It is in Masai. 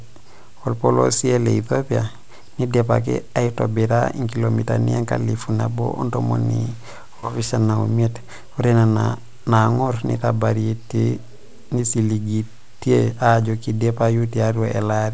(Olpolosiay le Ethiopia), neidipaki aitobira inkilomitani enkalifu nabo ontomini oopishana omiet, ore nena naangor neitobiritay nesiligitay ajo keidipayu tiatu ele aari.